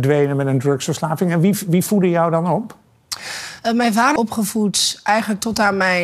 verdwenen met een drugsverslaving. En wie, wie voedde jou dan op? Eh, mijn vader opgevoed eigenlijk tot aan